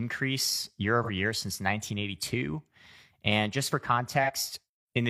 increase year over year since 1982. And just for context, in the